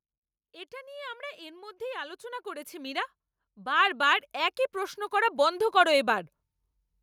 এটা নিয়ে আমরা এর মধ্যেই আলোচনা করেছি মীরা! বারবার একই প্রশ্ন করা বন্ধ করো এবার।